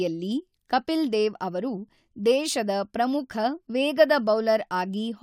ಕಪಿಲ್ ದೇವ್ ಅವರು ದೇಶದ ಪ್ರಮುಖ ವೇಗದ ಬೌಲರ್ ಆಗಿ